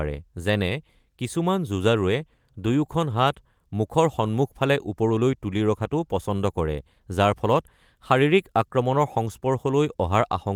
পাৰে, যেনে কিছুমান যুঁজাৰুৱে দুয়োখন হাত মুখৰ সন্মুখ ফালে ওপৰলৈ তুলি ৰখাটো পছন্দ কৰে, যাৰ ফলত শাৰীৰিক আক্ৰমণৰ সংস্পৰ্শলৈ অহাৰ